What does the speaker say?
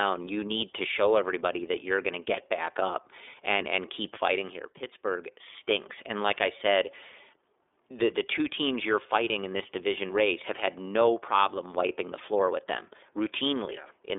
down. You need to show everybody that you're going to get back up and and keep fighting here. Pittsburgh stinks, and like I said, the, the two teams you're fighting in this division race have had no problem wiping the floor with them routinely yeah. in